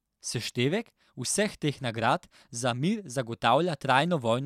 Seštevek vseh teh nagrad za mir zagotavlja trajno vojno